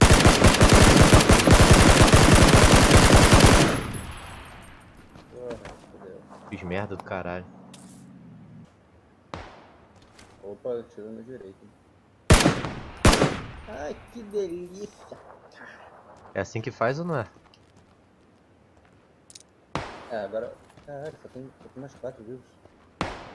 Fiz merda do caralho. Opa, tirou no direito. Ai, que delícia! É assim que faz ou não é? É, agora... Caralho, só tem, só tem mais 4 vivos.